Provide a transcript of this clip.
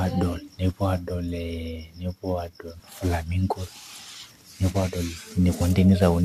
adol flamingos nepuo adol enikuni tenitauni